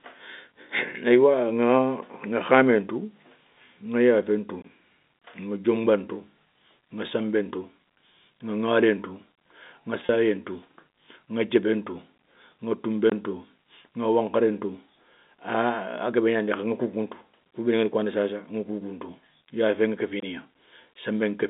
Aywa ŋa ŋa khamén tou, ŋa yafé ntou, ŋa dionba ntou, ŋa sembé ntou, ŋa ŋalé ntou, ŋa sayé ntou, ŋa diébé ntou, ŋa tounbé ntou, ŋa wankharé ntou, ah a guébé gnani dé, kha ŋa kounkou ntou, kou béni ngadi koŋa da sassa ŋa koukou ntou, yaféŋa kéfiniya, sambé ŋa